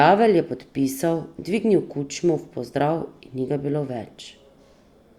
Krjavelj je podpisal, dvignil kučmo v pozdrav in ni ga bilo več.